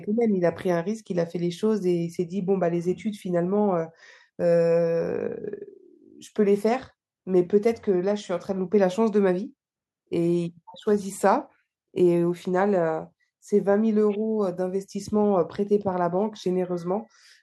quand même, il a pris un risque, il a fait les choses et il s'est dit, bon, bah les études, finalement, euh, euh, je peux les faire, mais peut-être que là, je suis en train de louper la chance de ma vie. Et il a choisi ça. Et au final, euh, ces vingt mille euros euh, d'investissement euh, prêtés par la banque généreusement